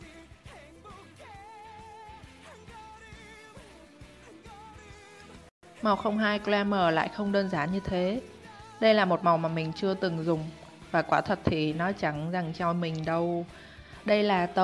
Màu 02 Glamour lại không đơn giản như thế. Đây là một màu mà mình chưa từng dùng và quả thật thì nó chẳng dành cho mình đâu đây là